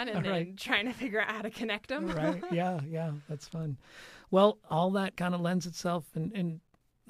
and right. then trying to figure out how to connect them. right. Yeah. Yeah. That's fun. Well, all that kind of lends itself and, and